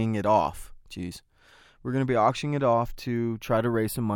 it off. Jeez, we're going to be auctioning it off to try to raise some